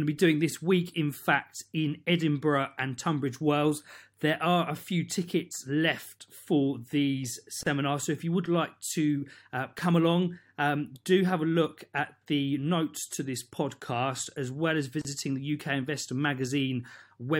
to be doing this week. In fact, in Edinburgh and Tunbridge Wells, there are a few tickets left for these seminars, so if you would like to uh, come along, um, do have a look at the notes to this podcast, as well as visiting the UK Investor Magazine